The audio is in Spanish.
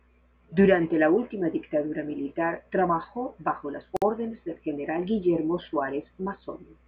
Durante la última dictadura militar trabajó bajos las órdenes del General Guillermo Suárez Mason.